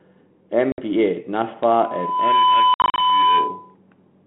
M P A NAFA and N S D G O